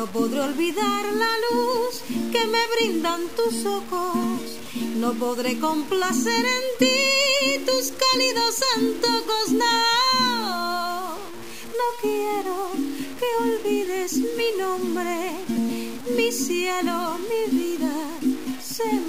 no podré olvidar la luz que me brindan tus ojos. No podré complacer en ti tus cálidos santos mi nombre, mi cielo, mi vida, se